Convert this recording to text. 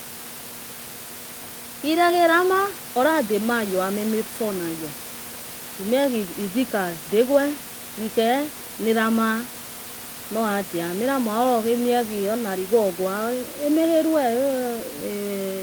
lle erama, orademayo. ema fhu naga umiellitea dedwa ikhena erama nogadaamo. eramo okhakuodamie ona alkeho okuaa. oli emakunluo.